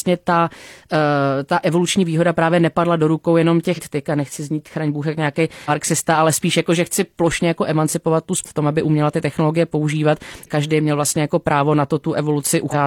ta, eh, ta evoluční výhoda právě nepadla do rukou jenom těch elit. Teďka nechci znít chraň Bůh jak nějaký neomarxista, ale spíš jako, že chci plošně jako emancipovat tu v tom, aby uměla ty technologie používat, každý měl vlastně jako právo na to tu evoluci uchopit pařátů.